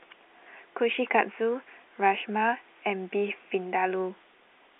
Kushikatsu Rajma and Beef Vindaloo